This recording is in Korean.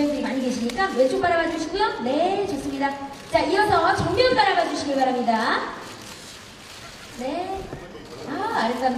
기자님들이 많이 계시니까 왼쪽 바라봐 주시고요. 네 좋습니다. 자 이어서 정면 바라봐 주시기 바랍니다. 네. 아